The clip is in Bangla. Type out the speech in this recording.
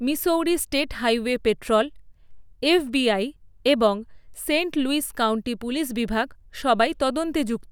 Missouri state highway patrol, FBI, এবং সেন্ট লুইস কাউন্টি পুলিশ বিভাগ, সবাই তদন্তে যুক্ত।